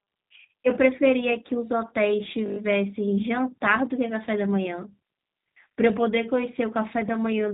Eu preferia que os hotéis tivessem jantar do que café da manhã. para eu poder conhecer o café da manhã